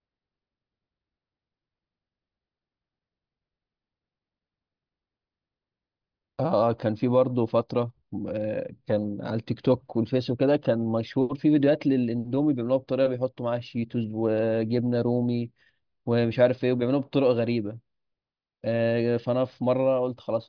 اه اه كان في برضه فترة آه، كان على التيك توك والفيس وكده كان مشهور في فيديوهات للاندومي بيعملوها بطريقة بيحطوا معاها شيتوز وجبنة رومي ومش عارف ايه وبيعملوها بطرق غريبة آه، فانا في مرة قلت خلاص